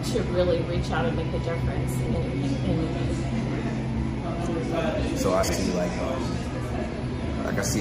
to really reach out and make a difference in your community. So I see like um, like I see